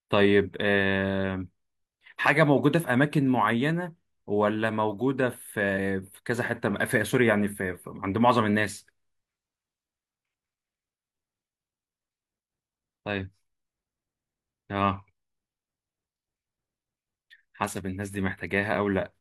طيب آه حاجة موجودة في أماكن معينة ولا موجودة في في كذا حتة في سوري يعني في في- عند معظم الناس طيب اه حسب الناس دي محتاجاها أو لا